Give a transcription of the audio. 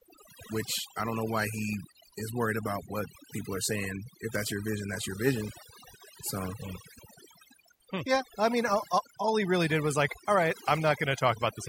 which I don't know why he is worried about what people are saying. If that's your vision, that's your vision. So. Mm. Hmm. Yeah, I mean, all, all he really did was like, "All right, I'm not going to talk about this